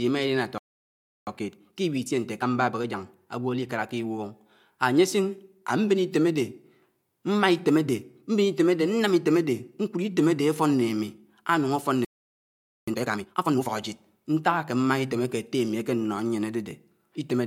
imánáná tọkéd k witié nté kǎmbá ábék ájáñg ágwo ukáláké iñwọg. Áñyésin ámben itém ádé mmá itém ádé mbén itém ádé nnám itém ádé nkùt itém ádé áfọn nnémi áyùñg áfọn nné ntọkámi áfọn nné ũfọkájid ntákémáhá itém ákétémi ákénọhọ ñyien ádédé, itém